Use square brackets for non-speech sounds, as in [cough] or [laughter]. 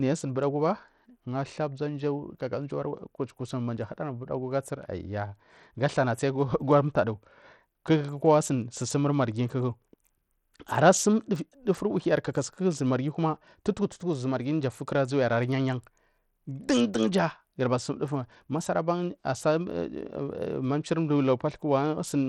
nayi asuni budaguba kaka manji ahadaran aga snjagu maja hadargu budagu aga tsur aya gathana tsigu ivuri mtadu kuku kowa asuni aburi sur sumun marghi ara sumdufuri uhuwi kuku tutuku zur marghi du mdu afiya kurari azuwi ara yan yan dun dunja aragadubari dufu masar aban asa [hesitation] mamchir mdu lagu pathu wan asuni